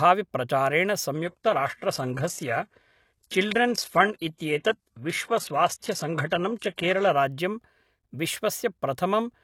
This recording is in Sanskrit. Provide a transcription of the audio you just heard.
प्रभाविप्रचारेण संयुक्तराष्ट्रसङ्घस्य चिल्ड्रेंस् फ़ण्ड् इत्येतत् विश्वस्वास्थ्यसङ्गठनं च केरलराज्यं विश्वस्य प्रथमं